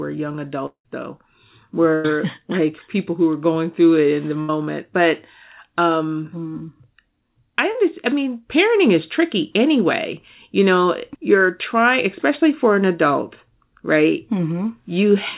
were young adults, though, were like people who were going through it in the moment. But um, hmm. I understand. I mean, parenting is tricky anyway. You know, you're trying, especially for an adult, right? Mm-hmm. You